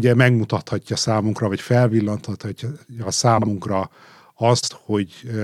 ugye megmutathatja számunkra, vagy felvillanthatja számunkra azt, hogy